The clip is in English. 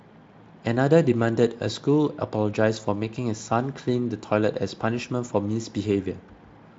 another demanded a school apologise for making his son clean the toilet as punishment for misbehaviour